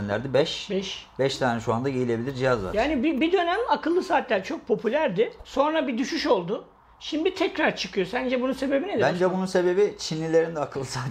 gönderdi. 5. 5. 5 tane şu anda giyilebilir cihaz var. Yani bir, bir dönem akıllı saatler çok popülerdi. Sonra bir düşüş oldu. Şimdi tekrar çıkıyor. Sence bunun sebebi nedir? Bence bunun sebebi Çinlilerin de akıllı saat